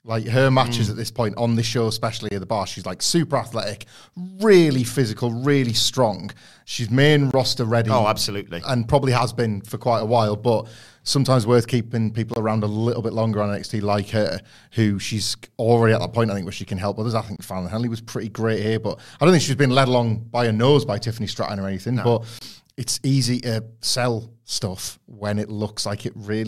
Like her mm. matches mm. at this point on this show, especially at the bar, she's like super athletic, really physical, really strong. She's main roster ready. Oh, absolutely. And probably has been for quite a while, but sometimes worth keeping people around a little bit longer on NXT, like her, who she's already at that point, I think, where she can help others. I think Fallon Henley was pretty great here, but I don't think she's been led along by her nose by Tiffany Stratton or anything. No. But it's easy to sell stuff when it looks like it really